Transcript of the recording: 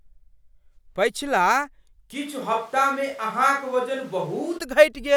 पछिला किछु हप्ता मे अहाँक वजन बहुत घटि